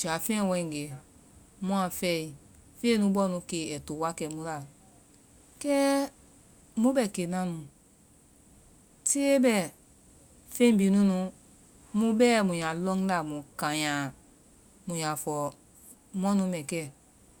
jafeŋɛ waegee muã fɛe, feŋɛ nu bɔɔ kee ai to wakɛ mu la, kɛɛ mu bɛ kena nu, tée bɛ feŋ bhii nunu mu bɛɛ mu ya lɔŋnda mui kanya a la, mu ya fɔ muã nu mɛ kɛ